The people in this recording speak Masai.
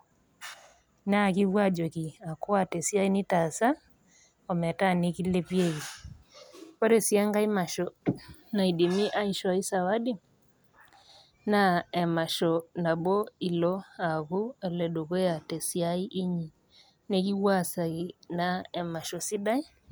naa kipuo aajoki akuaa tesiai nitaasa, ometaa nikilepieki. Ore sii enkai masho naidimi aishooi sawadi, naa emasho nabo ilo aaku oledukuya te esiai inyi, nekipuoi aasaki naaa emasho sidai,